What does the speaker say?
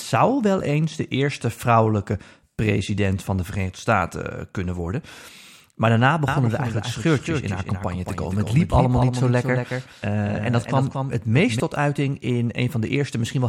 zou wel eens de eerste vrouwelijke president van de Verenigde Staten kunnen worden. Maar daarna begonnen er eigenlijk scheurtjes in haar campagne te komen. Het liep allemaal niet zo lekker. Eh, en dat kwam het meest tot uiting in een van de eerste, misschien wel